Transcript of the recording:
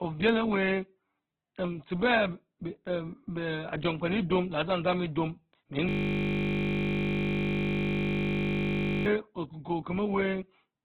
agenkuen Idum leh adzamdzamu Idum, mierne owen okemkem Owen